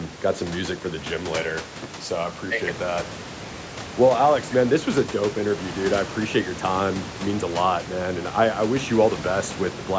got some music for the gym later, so I appreciate that. Well, Alex, man, this was a dope interview, dude. I appreciate your time. means a lot, man. And I, I wish you all the best with the Black